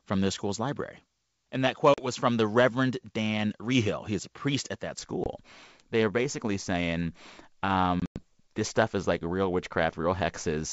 from their school's library. And that quote was from the Reverend Dan Reehil. He is a priest at that school. They are basically saying, um, this stuff is like real witchcraft, real hexes,